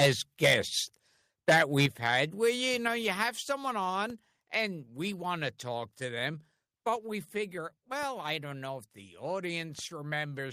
as guests that we've had where you know you have someone on and we want to talk to them, but we figure, well, I don't know if the audience remembers him.